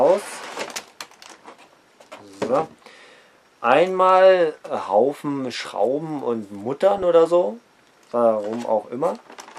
raus. So. Einmal Haufen Schrauben und Muttern oder so. Warum auch immer.